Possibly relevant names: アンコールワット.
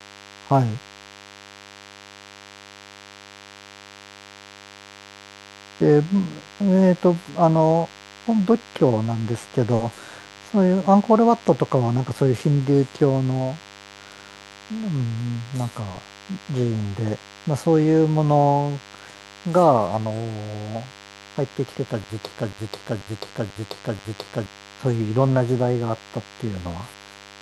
はい。で、えっと、あの、仏教なんですけど、そういうアンコールワットとかは、なんかそういうヒンドゥー教の、うん、なんか寺院で、まあそういうものが、あのー入ってきてた時期とそういういろんな時代があったっていうのは